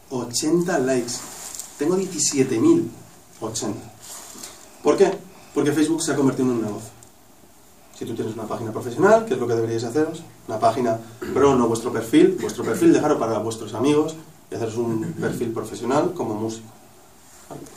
80 likes. Tengo 17.080. ¿Por qué? Porque Facebook se ha convertido en un negocio. Si tú tienes una página profesional, que es lo que deberíais haceros, una página pero no vuestro perfil, vuestro perfil dejarlo para vuestros amigos y haceros un perfil profesional como músico.